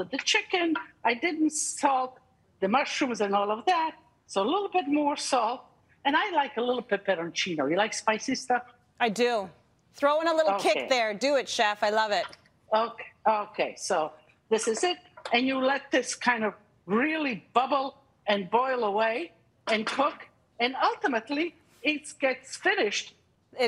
the chicken. I didn't salt the mushrooms and all of that. So a little bit more salt. And I like a little pepperoncino. You like spicy stuff? I do. Throw in a little okay. kick there. Do it, chef. I love it. Okay. Okay. So this is it. And you let this kind of really bubble and boil away and cook. And ultimately, it gets finished it